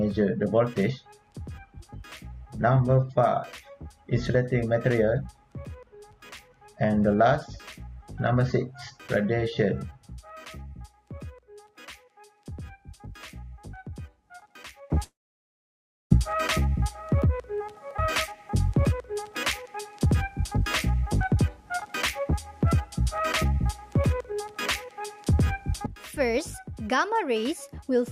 measure the voltage. Number 5, insulating material. And the last, number 6, radiation First, gamma rays will